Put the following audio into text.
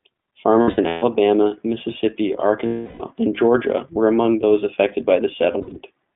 Farmers in Alabama, Mississippi, Arkansas, and Georgia were among those affected by the settlement.